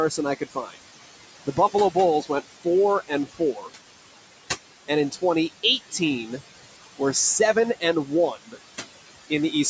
I could find. The Buffalo Bulls went four and four, and in 2018 were seven and one in the East